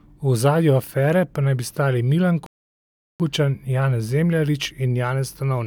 V ozadju afere pa naj bi stali Milan Kučan, Janez Zemljarič in Janez Stanovnik.